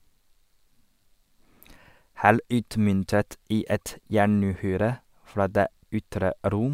Her utmyntet i et jernuhyre fra det ytre rom